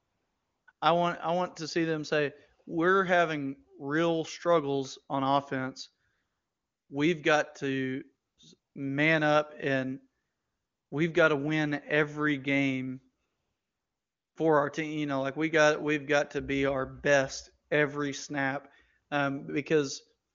I want I want to see them say we're having real struggles on offense. We've got to man up and we've got to win every game for our team. You know, like we got we've got to be our best every snap um, because